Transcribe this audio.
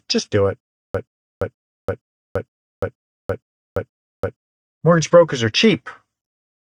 just do it. Mortgage brokers are cheap.